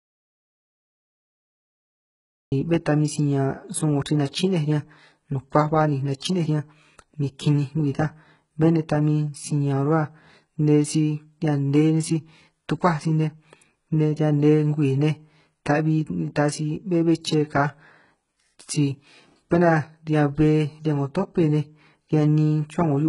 bé ta min si ñaan sun orin nachi'nej riñanj nukuaj ba ni nachi'nej riñanj, ni kininj ngwii ta bé ta nej min si ñaan ruhua nej sij ñan nnej sij tukuáj sij nej, riñan nne ngwii nej ta'bi taj si be'é che ka si kwenta riñan bbe riñan 'ngo tope nej ñan nin chuhua 'ngo